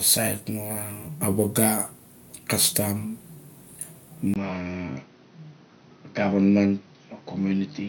sait moxa olgeta custom ma, community, ma gavanmant na